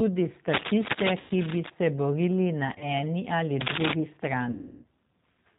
Tudi statiste, ki bi se borili na eni ali drugi strani.